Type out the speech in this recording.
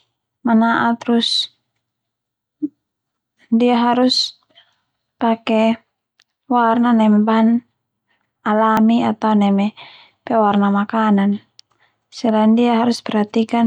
mana'a terus ndia harus pake warna neme bahan alami atau pewarna makanan, selain ndia harus perhatikan